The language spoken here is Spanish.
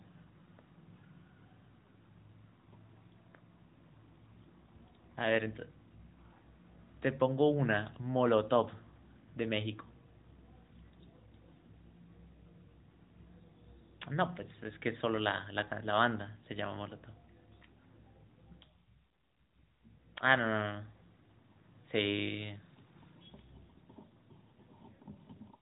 A ver, ento- te pongo una, Molotov, de México. No, pues es que solo la, la, ca- la banda se llama Molotov. Ah, no, no, no. no. Sí.